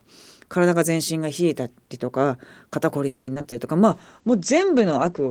体が全身が冷えたりとか肩こりになったりとかまあもう全部の悪を